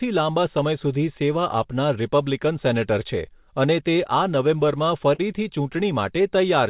લાંબા સમય સુધી સેવા આપનાર રિપબ્લિકન સેનેટર છે અને તે આ નવેમ્બરમાં ફરીથી ચૂંટણી માટે તૈયાર